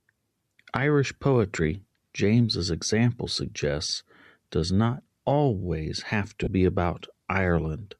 'Irish poetry', James's example suggests, does not always have to be about Ireland.